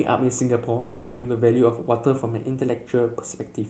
Up in Singapore the value of water from an intellectual perspective